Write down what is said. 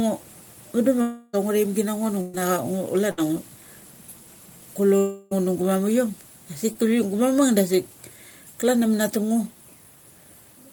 nguthaimgi nango ngu na cha klania kulongo ngu nu guma mukiom, kivi dasik klan a mana tum ngo.